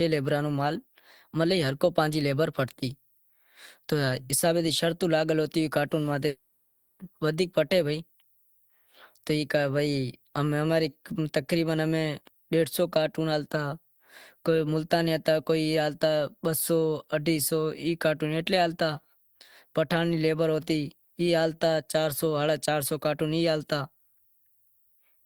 لیبروں رو امال ہتو، بھائی اماری تقریبن ڈیڈھ سو کارٹوں ہالتا، کوئی ملتانی بھی ہتا کوئی بئے سو اڈھائی سو کارٹون ہلتا، پٹھان ری لیبر ہتی ای ہلتا چار سو ساڈہا چار سو کارٹون ای ہلتا